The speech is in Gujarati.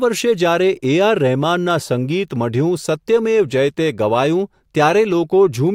વર્ષે જ્યારે એ આર રહેમાનના સંગીત, મઢ્યું સત્ય મેવ જયતે ગવાયું ત્યારે લોકો ઝુમી